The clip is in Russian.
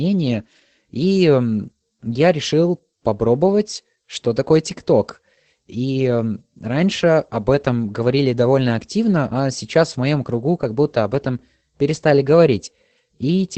мнение, и я решил попробовать, что такое ТикТок. И раньше об этом говорили довольно активно, а сейчас в моем кругу как будто об этом перестали говорить. И